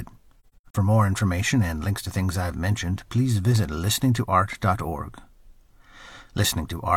For more information and links to things I've mentioned, please visit listeningtoart.org. Listening to Art